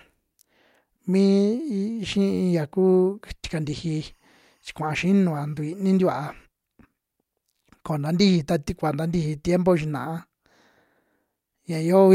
mii yi xi'i ya kuu tikantiji chi kua xinua, ntu iini tikua ko nta ntiji ta tikua tantiji tiempo xinaa, ya yoo